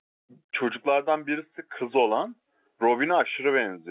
çocuklardan birisi kız olan Robin'e aşırı benziyor